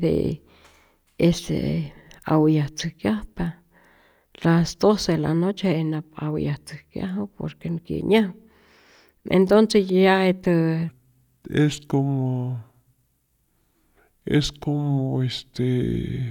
jete este aullatzäjkyajpa, las doce de la noche, jete nap aullatzäjkyaju por que nä kyenyaju, entonce ya jetä es como es como este